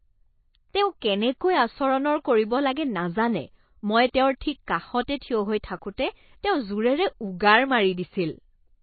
তেওঁ কেনেকৈ আচৰণৰ কৰিব লাগে নাজানে। মই তেওঁৰ ঠিক কাষতে থিয় হৈ থাকোঁতে তেওঁ জোৰেৰে উগাৰ মাৰি দিছিল।